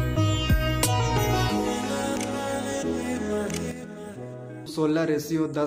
सोलह रेशियो दस